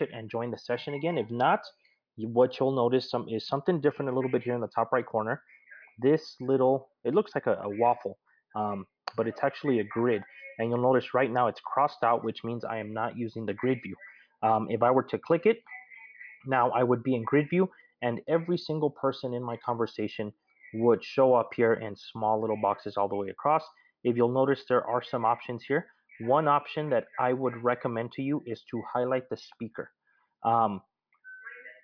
it and join the session again. If not, what you'll notice some is something different a little bit here in the top right corner this little, it looks like a, a waffle, um, but it's actually a grid. And you'll notice right now it's crossed out, which means I am not using the grid view. Um, if I were to click it, now I would be in grid view and every single person in my conversation would show up here in small little boxes all the way across. If you'll notice, there are some options here. One option that I would recommend to you is to highlight the speaker. Um,